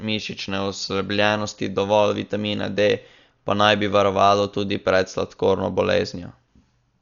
mišične oslabelosti, dovolj vitamina D pa naj bi varovalo tudi pred sladkorno boleznijo.